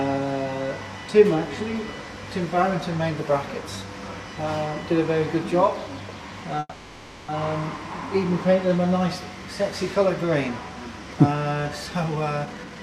Uh, Tim actually, Tim Barrington made the brackets. Uh, did a very good job. Um, even painted them a nice sexy colour green. Uh, so uh,